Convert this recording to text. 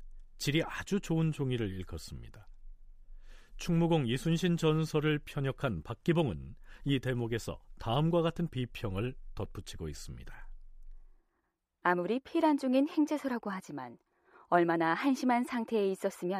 질이 아주 좋은 종이를 일컫습니다. 충무공 이순신 전설을 편역한 박기봉은 이 대목에서 다음과 같은 비평을 덧붙이고 있습니다. 아무리 피란 중인 행제소라고 하지만 얼마나 한심한 상태에 있었으면